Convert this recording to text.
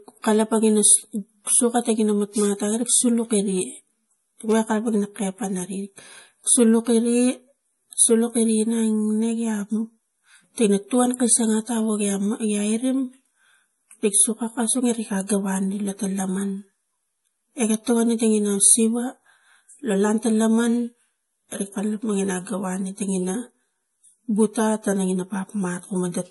kalapang ina sokatangina matmat arik suluk ari wa kalapang ina ka panari suluk iri ki kalapang ina kai panari suluk iri suluk iri inang neng tina tuan ga sang ata wogia igia iram rik suka kas ori rik age waneng laman iga togon a tangina siva lo lata laman rik kalapang ina aga vaneng tingina butat tingina bapmat mata